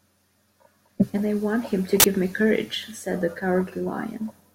"And I want him to give me courage," said the Cowardly Lion.